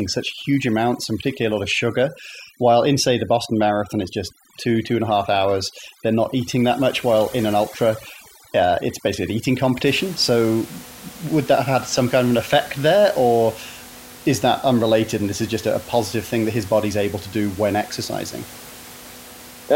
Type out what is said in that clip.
such huge amounts and particularly a lot of sugar, while in, say, the Boston Marathon, it's just two, two and a half hours, they're not eating that much, while in an ultra, uh, it's basically an eating competition. So, would that have had some kind of an effect there, or is that unrelated and this is just a positive thing that his body's able to do when exercising? That's